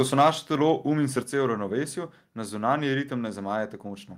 ko so naše telo, um in srce v ravnovesju, nas zunanji ritem ne zamaje tako močno.